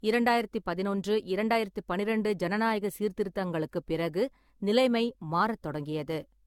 இரண்டாயிரத்தி பதினொன்று -இரண்டாயிரத்தி பனிரெண்டு ஜனநாயகச் சீர்திருத்தங்களுக்குப் பிறகு நிலைமை மாறத் தொடங்கியது.